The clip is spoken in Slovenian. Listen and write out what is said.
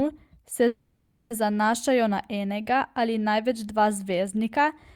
se zanašajo na enega ali največ dva zvezdnika,